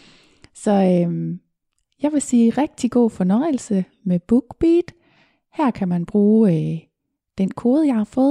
Så øhm, jeg vil sige rigtig god fornøjelse med BookBeat. Her kan man bruge øh, den kode, jeg har fået,